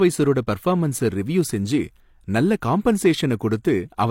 சூப்பர்வைசரோட performance review செஞ்சி நல்ல காம்பன்சேஷன கொடுத்து